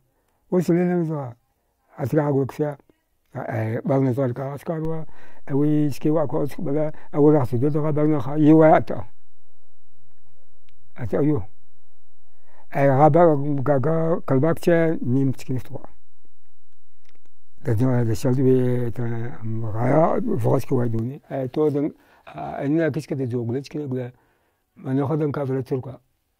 us liling zgha a tghaghigur kfe aya 2alna zdghar kagha skarwa aya wiski waɗka waɗwud chk 2ala aiwirnahcha juwadghabagna ha yauwa a tɗa atama aya ghabagan gaga kalbakche ndig chkane fta ghwa. a dadnainda selsagan ghaya vghaska waiduna aito na kiskada juwa gole chkani gole maniwha dan kavira chruka